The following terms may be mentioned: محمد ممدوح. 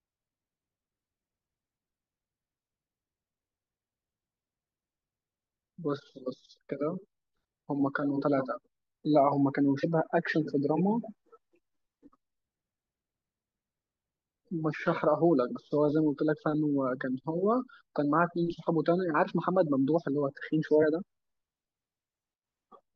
بص بص كده هما كانوا ثلاثه لا هما كانوا شبه اكشن في دراما مش هحرقهولك بس هو زي ما قلت لك فعلا هو كان هو كان معاه اتنين صحابه تاني عارف محمد ممدوح اللي هو التخين شويه ده